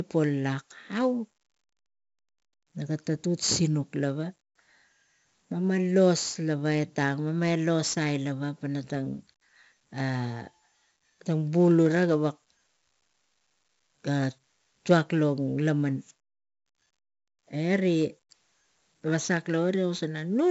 palak au naga tatut sinuk sinuk lava mena los lava etang mena elosai lava pana tang bul uva ga tuak lo laman eh ri wasak lava riga kus pana au ru